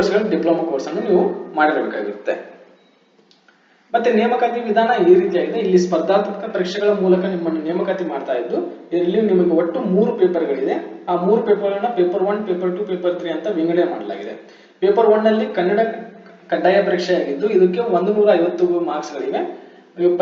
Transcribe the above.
ವರ್ಷಗಳ diploma course ಅನ್ನು ನೀವು ಮಾಡಿರಬೇಕಾಗಿರುತ್ತೆ ಮತ್ತೆ ನೇಮಕಾತಿ ವಿಧಾನ ಈ ರೀತಿಯಾಗಿದೆ ಇಲ್ಲಿ ಸ್ಪರ್ಧಾತ್ಮಕ ಪರೀಕ್ಷೆಗಳ ಮೂಲಕ ನಿಮ್ಮನ್ನು ನೇಮಕಾತಿ ಮಾಡ್ತಾ ಇದ್ದು ಇಲ್ಲಿ ನಿಮಗೆ ಒಟ್ಟು ಮೂರು ಪೇಪರ್ಗಳಿದೆ ಆ ಮೂರು ಪೇಪರ್ಗಳನ್ನ paper one paper two paper three ಅಂತ ವಿಂಗಡಣೆ ಮಾಡಲಾಗಿದೆ ಪೇಪರ್ ಒನ್ನಲ್ಲಿ ಕನ್ನಡ ಕಡ್ಡಾಯ ಪರೀಕ್ಷೆ ಪರೀಕ್ಷೆಯಾಗಿದ್ದು ಇದಕ್ಕೆ ಒಂದು ನೂರ ಐವತ್ತು ಮಾರ್ಕ್ಸ್ಗಳಿವೆ